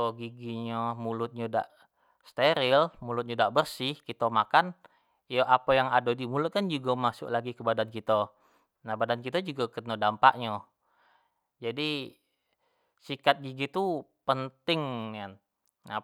giginyo mulutnyo dak steril, mulutnyo dak bersih kito makan, yo apo yang ado di mulut kan jugo masuk lagi ke badan kito, nah badan kito jugo keno dampaknyo, jadi sikat gigi tu penting nian,